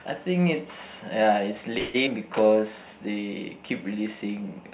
I think it's ya it's lame because they keep releasing